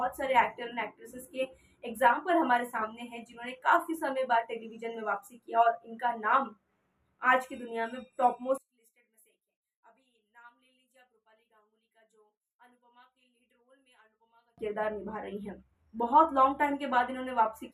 बहुत सारे actor and actresses के एग्जाम्पल हमारे सामने हैं जिन्होंने काफ़ी समय बाद टेलीविज़न में वापसी किया और इनका नाम आज की दुनिया में टॉप मोस्ट लिस्टेड में से एक है अभी नाम ले लीजिए आप रूपाली गांगुली का जो अनुपमा के लीड रोल में अनुपमा का किरदार निभा रही हैं बहुत लॉन्ग टाइम के बाद इन्होंने वापसी